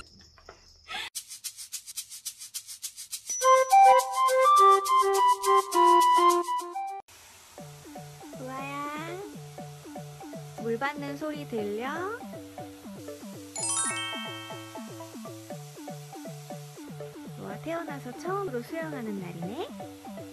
우아야 물 받는 소리 들려? 우아 태어나서 처음으로 수영하는 날이네